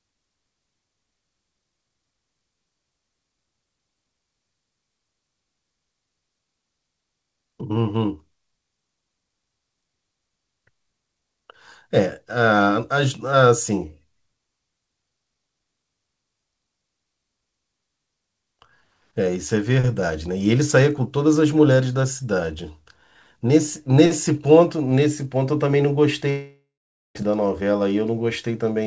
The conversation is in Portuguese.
Uhum. É, a, as- a- assim, é, isso é verdade, né? E ele saía com todas as mulheres da cidade. Nesse, nesse ponto, nesse ponto eu também não gostei, da novela aí eu não gostei também,